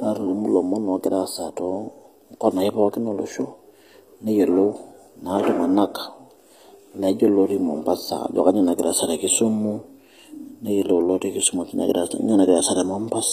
etaa elimu lomon oogira aasa te kila kona pookin elosho neyelou naa ltunganak naaijo lotii Mombasa ajo kening' natii aasa te Kisumu neyelou lotii kisumu ajo kanyioo nagira aasa te Mombasa